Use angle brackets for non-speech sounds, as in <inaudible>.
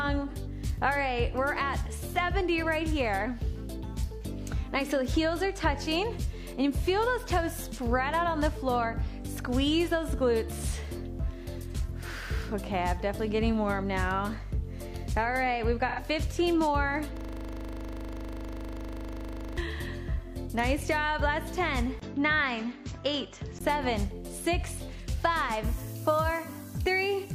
All right, we're at 70 right here. Nice, so the heels are touching and feel those toes spread out on the floor. Squeeze those glutes. Okay, I'm definitely getting warm now. All right, we've got 15 more. <sighs> nice job, last 10, 9, 8, 7, 6, 5, 4, 3,